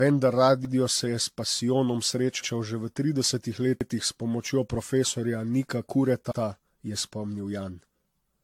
Vendar radio se je s pasijonom srečal že v tridesetih letih s pomočjo profesorja Nika Kureta, je spomnil Jan.